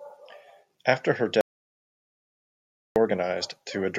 After her death, reorganized to